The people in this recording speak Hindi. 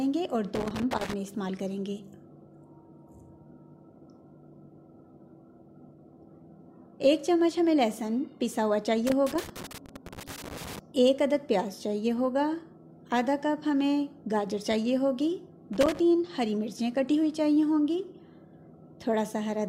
डालेंगे और दो हम बाद में इस्तेमाल करेंगे एक चम्मच हमें लहसुन पिसा हुआ चाहिए होगा एक अदद प्याज चाहिए होगा आधा कप हमें गाजर चाहिए होगी दो तीन हरी मिर्चें कटी हुई चाहिए होंगी थोड़ा सा हरा